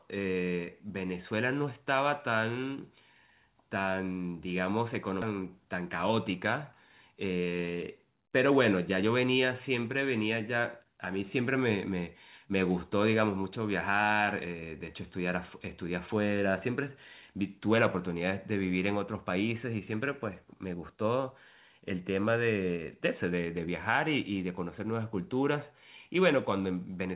eh, Venezuela no estaba tan... tan, digamos, económicamente tan, tan caótica. eh, pero bueno, ya yo venía, siempre venía ya, a mí siempre me, me, me gustó, digamos, mucho viajar, eh, de hecho estudiar, afu- estudié afuera, siempre vi- tuve la oportunidad de vivir en otros países y siempre pues me gustó el tema de, de, eso, de, de viajar y, y de conocer nuevas culturas. Y bueno, cuando en Venezuela